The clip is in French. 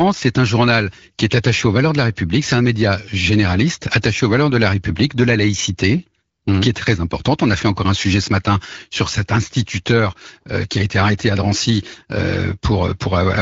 France, c'est un journal qui est attaché aux valeurs de la République. C'est un média généraliste attaché aux valeurs de la République, de la laïcité, Mmh. qui est très importante. On a fait encore un sujet ce matin sur cet instituteur euh, qui a été arrêté à Drancy euh, pour, pour